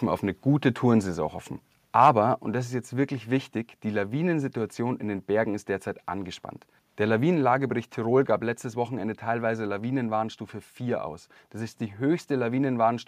auf eine gute Tourensaison hoffen. Aber, und das ist jetzt wirklich wichtig, die Lawinensituation in den Bergen ist derzeit angespannt. Der Lawinenlagebericht Tirol gab letztes Wochenende teilweise Lawinenwarnstufe 4 aus. Das ist die höchste Lawinenwarnstufe